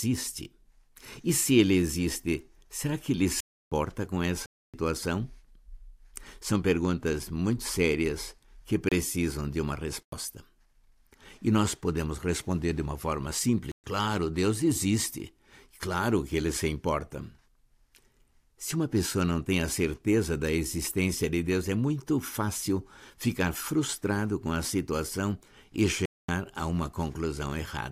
existe? E se ele existe, será que ele se importa com essa situação? São perguntas muito sérias que precisam de uma resposta. E nós podemos responder de uma forma simples: claro, Deus existe. Claro que ele se importa. Se uma pessoa não tem a certeza da existência de Deus, é muito fácil ficar frustrado com a situação e chegar a uma conclusão errada.